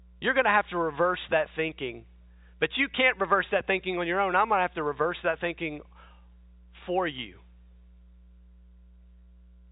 you're going to have to reverse that thinking. But you can't reverse that thinking on your own. I'm going to have to reverse that thinking for you.